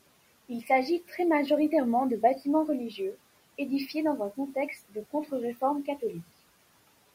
Il s'agit très majoritairement de bâtiments religieux, édifiés dans un contexte de Contre-Réforme catholique.